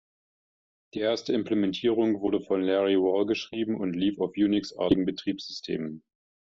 Die erste Implementierung wurde von Larry Wall geschrieben und lief auf Unix-artigen Betriebssystemen.